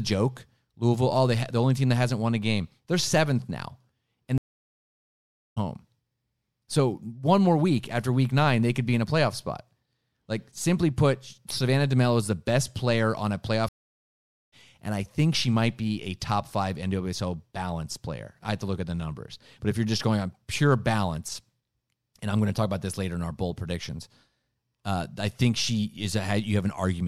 joke Louisville, all oh, they ha- the only team that hasn't won a game. They're seventh now, and home. So one more week after week nine, they could be in a playoff spot. Like simply put, Savannah DeMelo is the best player on a playoff and I think she might be a top five NWSL balance player. I have to look at the numbers, but if you're just going on pure balance, and I'm going to talk about this later in our bold predictions, uh, I think she is a you have an argument